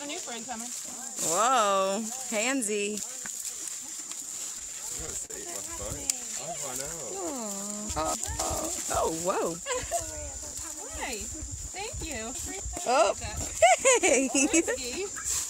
a new friend coming. Whoa, pansy. Oh, oh, oh, whoa. Hi. Thank you. oh. Hey.